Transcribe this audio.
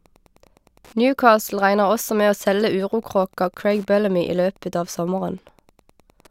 Newcastle regner også med å selge urokråka Craig Bellamy i løpet av sommeren.